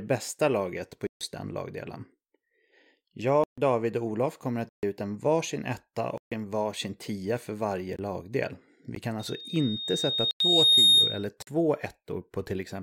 bästa laget på just den lagdelen. Jag, David och Olof kommer att ut en varsin etta och en varsin tia för varje lagdel. Vi kan alltså inte sätta två tior eller två ettor på till exempel